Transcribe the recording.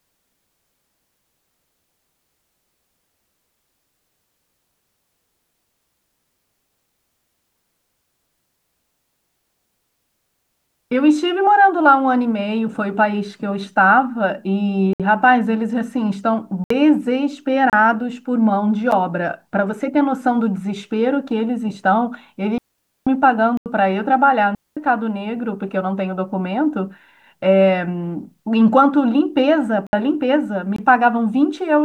Eu estive morando lá um ano e meio, foi o país que eu estava, e rapaz, eles assim estão desesperados por mão de obra. Para você ter noção do desespero que eles estão, eles me pagando para eu trabalhar mercado negro, porque eu não tenho documento, é, enquanto limpeza, para limpeza, me pagavam 20 euro,